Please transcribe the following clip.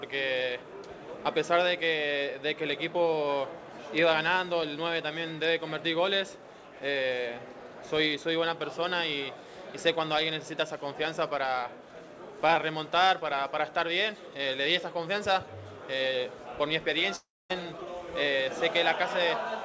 porque a pesar de que, de que el equipo iba ganando, el 9 también debe convertir goles. Eh, soy, soy buena persona y, sé cuando alguien necesita esa confianza para, remontar, para, estar bien. Eh, le di esa confianza. Eh, por mi experiencia sé que la clase,